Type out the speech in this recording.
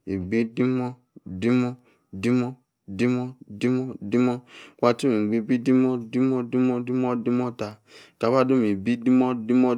ibi demo̱demo̱ akun chi omu engba ibii demo̱demo̱demo̱ ta, taba dom ibi demo̱demo̱